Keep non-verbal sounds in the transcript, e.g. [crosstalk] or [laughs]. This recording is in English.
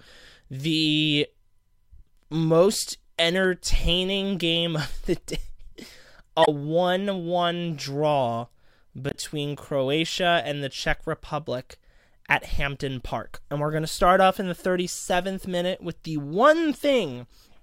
the most entertaining game [laughs] of the day a 1 1 draw between Croatia and the Czech Republic at Hampden Park. And we're going to start off in the 37th minute with the one thing